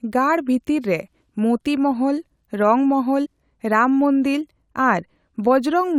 ᱜᱟᱲ ᱵᱷᱤᱛᱤᱨ ᱨᱮ ᱢᱳᱛᱤ ᱢᱚᱦᱚᱞ, ᱨᱚᱝ ᱢᱚᱦᱚᱞ, ᱨᱟᱢ ᱢᱚᱫᱤᱞ ᱟᱨ ᱵᱚᱡᱽᱨᱚᱝ